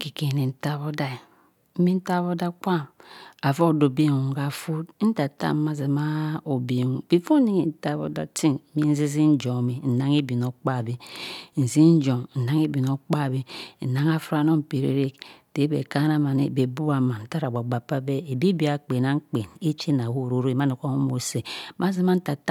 kea keani nterwodah mil terwodah kwam avoh doh sin nterfoh ntertah mah obhehung before mmi terwodah tin nzi zin jom eh nnang igbinogkpaabi nnanghor afranong hi rag rake teh beh kana mana eh be buwa mahn tarah gba gba sah beh ebibia kpenang kpen echina ororo eh nandoh onoh say mazi ma ntertah